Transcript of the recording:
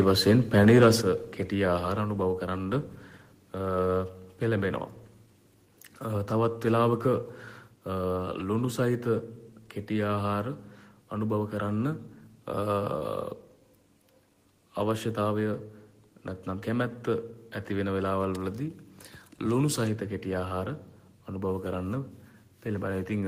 වශයෙන් පැණි රස කෙටි ආහාර අනුභව කරන්ඩ පෙළඹෙනවා. තවත් වෙලාවක ලුණු සහිත කෙටි ආහාර අනුභව කරන්න අවශ්‍යතාවය නැත්නම් කැමැත්ත ඇති වෙන වෙලාවල් වලදී ලුණු සහිත කෙටි ආහාර අනුභව කරන්න පෙළඹෙනවා. ඉතින්